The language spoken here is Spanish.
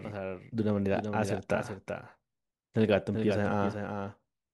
pasar de una manera acertada. El gato empieza a